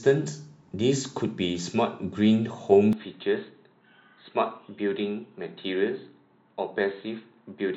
instanced these could be smart green home features smart building materials or passive